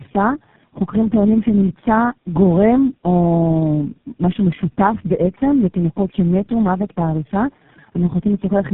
חוקרים טוענים שנמצא גורם או משהו משותף בעצם לתינוקות שמתו, מוות בעריסה. אנחנו רוצים לשוחח עם